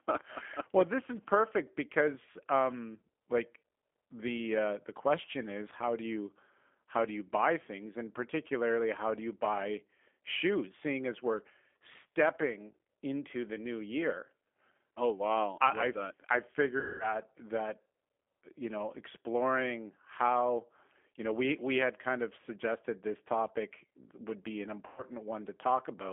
well, this is perfect because, um, like, the uh, the question is how do you how do you buy things, and particularly how do you buy shoes? Seeing as we're stepping into the new year. Oh wow! I I, I figured that that you know exploring how you know, we we had kind of suggested this topic would be an important one to talk about